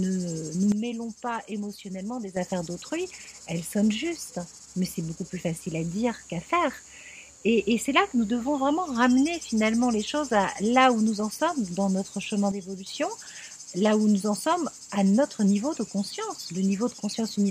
ne nous mêlons pas émotionnellement des affaires d'autrui, elle sonne juste, mais c'est beaucoup plus facile à dire qu'à faire. Et, et c'est là que nous devons vraiment ramener finalement les choses à là où nous en sommes dans notre chemin d'évolution, là où nous en sommes à notre niveau de conscience. Le niveau de conscience